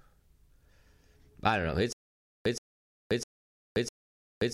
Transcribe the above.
I don't know. It's want